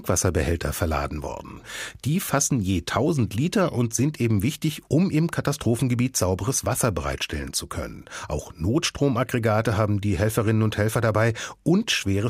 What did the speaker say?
Trinkwasserbehälter verladen worden. Die fassen je 1000 Liter und sind eben wichtig, um im Katastrophengebiet sauberes Wasser bereitstellen zu können. Auch Notstromaggregate haben die Helferinnen und Helfer dabei und schweres